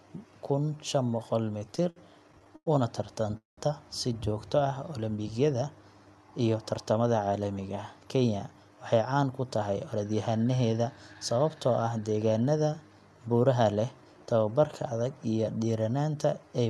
kun iyo shan boqol mitir, una tartanta si joogto ah Olombikada iyo tartamada caalamiga ah. Kenya waxay caan ku tahay orodyahannadeeda sababtoo ah deegaannada buuraha leh, tababarka adag, iyo dhiirranaanta ay